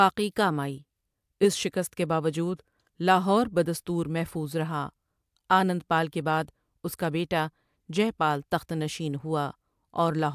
باقی کام آئی اس شکست کے باوجود لاہور بدستور محفوظ رہا آنند پال کے بعد اس کا بیٹا جے پال تخت نشین ہوا اور لاہور